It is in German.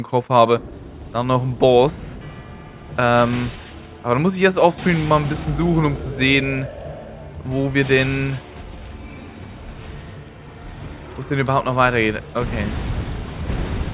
Kopf habe, dann noch einen Boss. Ähm, aber da muss ich erst offscreen mal ein bisschen suchen, um zu sehen, wo wir denn... Wo es denn überhaupt noch weitergeht. Okay.